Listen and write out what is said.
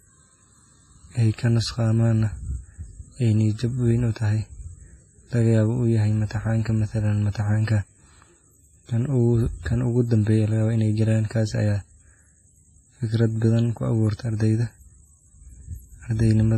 ay ka nusqaamaana, ay niyo jab weyn utahay laga yaabo uu yahay mitaxaanka mathalan mitaxaanka ka ugu dambeeya laga yaabo in ay galayaan kaas ayaa fikrad badan ku abuurta ardayda ardaynamada.